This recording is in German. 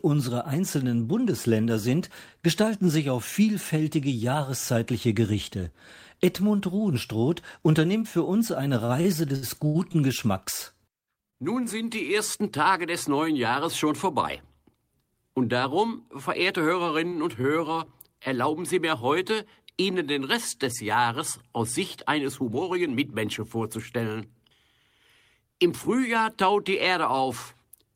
unsere einzelnen Bundesländer sind, gestalten sich auch vielfältige jahreszeitliche Gerichte. Edmund Ruhenstroth unternimmt für uns eine Reise des guten Geschmacks. Nun sind die ersten Tage des neuen Jahres schon vorbei. Und darum, verehrte Hörerinnen und Hörer, erlauben Sie mir heute, Ihnen den Rest des Jahres aus Sicht eines humorigen Mitmenschen vorzustellen. Im Frühjahr taut die Erde auf.